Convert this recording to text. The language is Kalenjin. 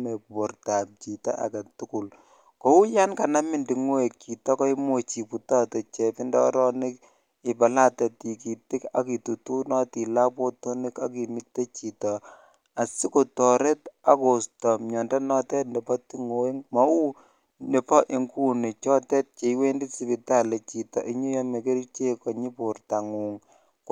bortab chito aketukul, kouu yoon kanmin ting'oek chito ko imuch ibutote chebindoronik ibalate tikitik ak itutunoti labotonik ak imite chito asikotoret ak kosto miondo notet nebo ting'oek mauu nebo ing'uni chotet cheiwendi sipitali chito inyoiome kerichek konyi bortang'ung